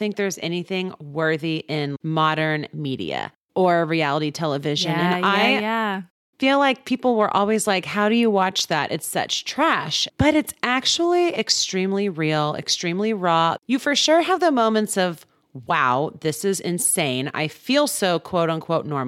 think there's anything worthy in modern media or reality television. Yeah, and yeah, I yeah feel like people were always like, How do you watch that? It's such trash. But it's actually extremely real, extremely raw. You for sure have the moments of, Wow, this is insane. I feel so quote unquote